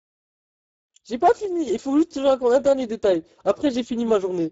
J'ai pas fini, il faut juste que je raconte un dernier détail. Après, j'ai fini ma journée.